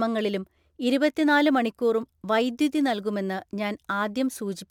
ഗ്രാമങ്ങളിലും ഇരുപത്തിനാല് മണിക്കൂറും വൈദ്യുതി നല്കുമെന്ന് ഞാന്‍ ആദ്യം സൂചിപ്പിച്ചു.